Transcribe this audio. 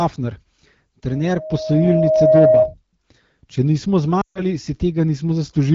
Hafner, trener Posojilnice Doba: "Če nismo zmagali, si tega nismo zaslužili,